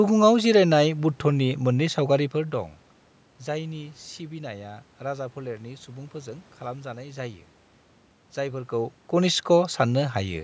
रुगुङाव जिरायनाय बुद्धनि मोननै सावगारिफोर दं, जायनि सिबिनाया राजाफोलेरनि सुबुंफोरजों खालामजानाय जायो, जायफोरखौ कनिष्क साननो हायो।